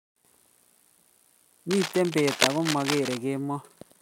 Mite beet agomagere kemoi